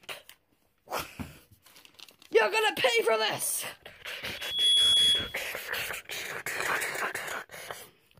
You're gonna pay for this!